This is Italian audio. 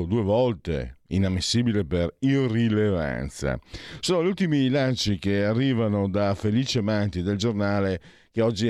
due volte, inammissibile per irrilevanza. Sono gli ultimi lanci che arrivano da Felice Manti del giornale, che oggi